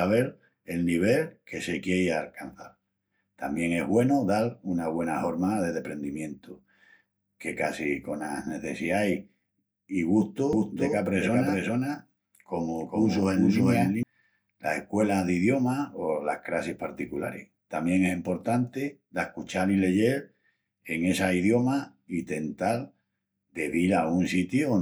sabel el nivel que se quiei ancançal. Tamién es güenu dal una güena horma de deprendimientu que casi conas necessiais i gustus de cá pressona, comu cussus en linia, las escuelas d'idiomas o las crassis particularis. Tamién es emportanti d'ascuchal i leyel en essa idioma i tental de dil a un sitiu